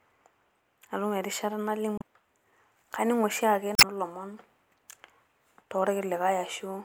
atum erishata nalimunyie, katum oshiake ilomon tolkulkae ashu